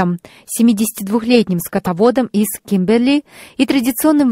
72-летним скотоводом из Кимберли и традиционным